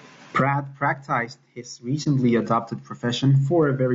Prat practised his recently adopted profession for a very